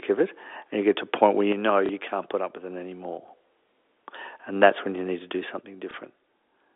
of it. And you get to a point where you know you can't put up with it anymore. And that's when you need to do something different.